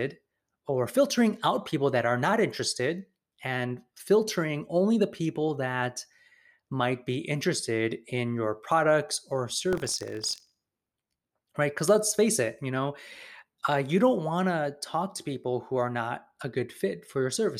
or filtering out people that are not interested and filtering only the people that might be interested in your products or services right because let's face it you know uh, you don't want to talk to people who are not a good fit for your